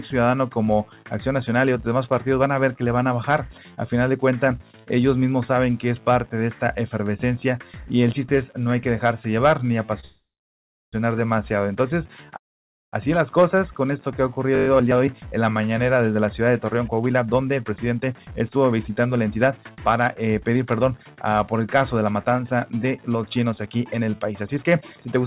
Ciudadano como Acción Nacional y otros demás partidos van a ver que le van a bajar, al final de cuentas, ellos mismos saben que es parte de esta efervescencia y el chiste es no hay que dejarse llevar ni apasionar demasiado. Entonces, así las cosas con esto que ha ocurrido el día de hoy en la mañanera desde la ciudad ciudad de Torreón, Coahuila, donde el presidente estuvo visitando la entidad para eh, pedir perdón ah, por el caso de la matanza de los chinos aquí en el país. Así es que si te gustó